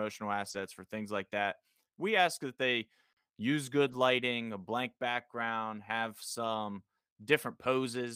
promotional assets, for things like that. We ask that they use good lighting, a blank background, have some different poses,